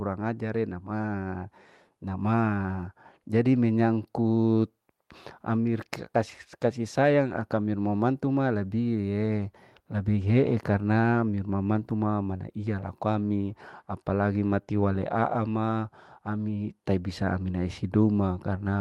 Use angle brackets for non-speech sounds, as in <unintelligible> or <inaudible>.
kurang ajare namaa, jadi menyangkut amir <unintelligible> kasi sayang akamir mama mantu ma lebie, lebi ehe karna amir mama mantu ma mana iya laku ami, apalagi mati wale aama ami tai bisa ami nai siduma, karna